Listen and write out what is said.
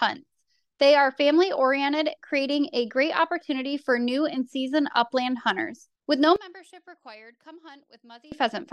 hunts. They are family oriented, creating a great opportunity for new and seasoned upland hunters. With no membership required, come hunt with Muzzy Pheasant